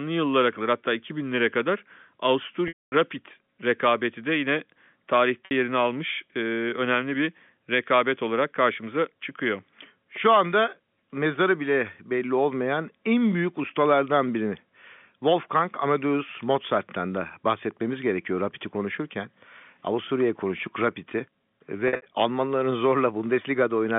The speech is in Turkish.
yıllara kadar hatta 2000'lere kadar Avusturya Rapid rekabeti de yine tarihte yerini almış e, önemli bir rekabet olarak karşımıza çıkıyor. Şu anda mezarı bile belli olmayan en büyük ustalardan birini Wolfgang Amadeus Mozart'tan da bahsetmemiz gerekiyor Rapid'i konuşurken. Avusturya'yı konuştuk Rapid'i ve Almanların zorla Bundesliga'da